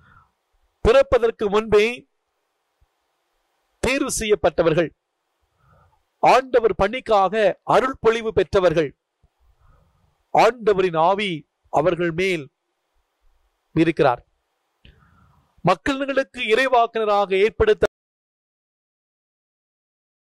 பிறப்பதற்கு முன்பே தேர்வு செய்யப்பட்டவர்கள் ஆண்டவர் பணிக்காக அருள் பொழிவு பெற்றவர்கள் ஆண்டவரின் ஆவி அவர்கள் மேல் இருக்கிறார் மக்களுக்கு இறைவாக்கினராக ஏற்படுத்தப்பட்டவர்கள்